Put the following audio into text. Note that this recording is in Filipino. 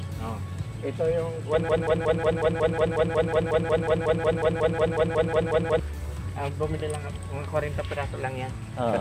ito yung... 1 Ah, bumili lang ako. Mga 40 piraso lang yan. Oo.